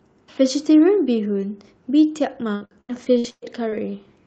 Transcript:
Vegetarian Bee Hoon Bee Tai Mak and Fish Head Curry